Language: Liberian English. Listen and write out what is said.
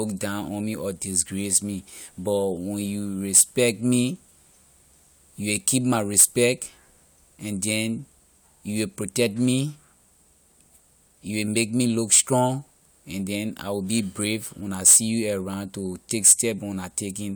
down on me or disgrace me but when you respect me you will keep my respect and then you will protect me you will make me look strong and then I will be brave when I see around to take step when I taking